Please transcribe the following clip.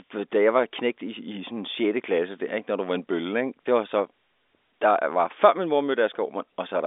da jeg var knægt i, i sådan 6. klasse, der, ikke, når du var en bølle, ikke, det var så der var før min mor mødte Asger Aumann, og så er der